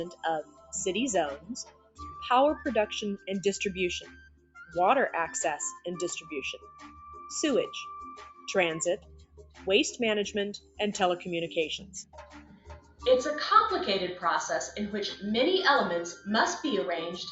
of city zones, power production and distribution, water access and distribution, sewage, transit, waste management, and telecommunications. It's a complicated process in which many elements must be arranged